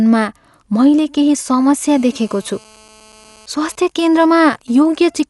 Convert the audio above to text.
मैले केही समस्या देखेको छु। स्वास्थ्य केन्द्रमा योग्य